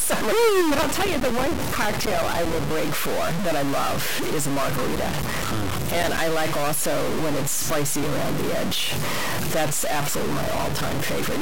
summer. Woo! But I'll tell you, the one cocktail I will break for that I love is a margarita. Huh. And I like also when it's spicy around the edge. That's absolutely my all time favorite,